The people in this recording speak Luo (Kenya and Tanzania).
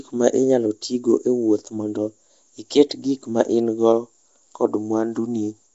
ma inyalo tigo e wuoth mondo iket gik ma in-go kod mwanduni obed